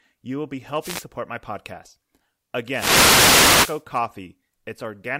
you will be helping support my podcast. Again, Anarcho Coffee it's organically